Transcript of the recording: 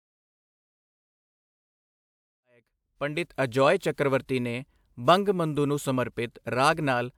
ਪ੍ਰਸਿੱਧ ਹਿੰਦੁਸਤਾਨੀ ਕਲਾਸੀਕਲ ਗਾਇਕ ਪੰਡਿਤ ਅਜੌਯ ਚਕਰਵਰਤੀ, ਨੇ ਬੰਗਬੰਧੂ ਨੂੰ ਸਮਰਪਿਤ ਰਾਗ ਨਾਲ